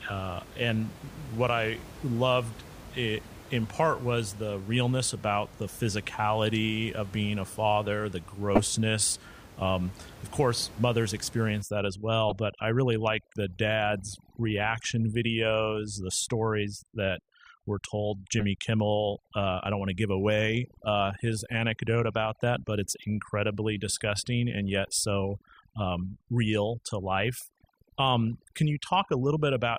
Uh, and what I loved it, in part was the realness about the physicality of being a father, the grossness. Um, of course, mothers experience that as well, but I really liked the dad's reaction videos, the stories that were told. Jimmy Kimmel, uh, I don't want to give away uh, his anecdote about that, but it's incredibly disgusting and yet so um, real to life. Um, can you talk a little bit about